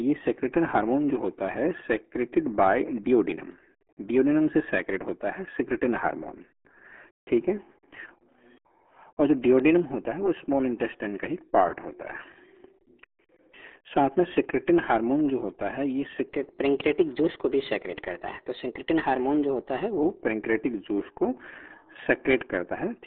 ये secretin hormone जो होता है सेक्रेटेड बाय डिओडिनम डिओडिनम से सेक्रेट होता है सेक्रेटिन हार्मोन ठीक है और जो डिओडिनम होता है वो स्मॉल इंटेस्टाइन का ही पार्ट होता है साथ में सेक्रेटिन हार्मोन जो होता है ये सेक्रेट पेंक्रेटिक जूस को भी सेक्रेट करता है तो सेक्रेटिन हार्मोन जो होता है वो पेंक्रेटिक जूस को सेक्रेट करता है